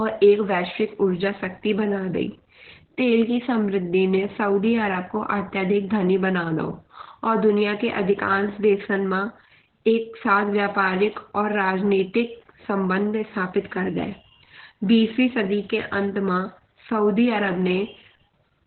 और एक वैश्विक ऊर्जा शक्ति बना दई। तेल की समृद्धि ने सऊदी अरब को अत्यधिक धनी बना दओ। और दुनिया के अधिकांश देशन मा एक साथ व्यापारिक और राजनीतिक संबंध स्थापित कर दये। बीसवी शदी के अंत मा सऊदी अरब ने